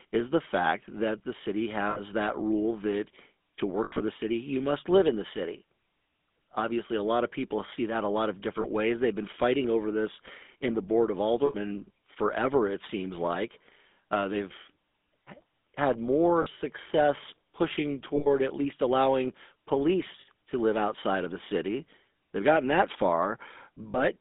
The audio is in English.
is the fact that the city has that rule that to work for the city, you must live in the city. Obviously, a lot of people see that a lot of different ways. They've been fighting over this in the Board of Aldermen forever, it seems like. Uh, they've had more success pushing toward at least allowing police to live outside of the city. They've gotten that far, but